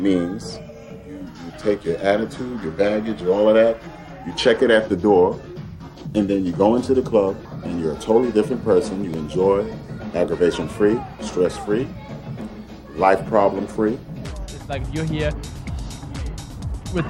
means you, you take your attitude, your baggage, all of that, you check it at the door, and then you go into the club and you're a totally different person. You enjoy aggravation free, stress free, life problem free. It's like you're here with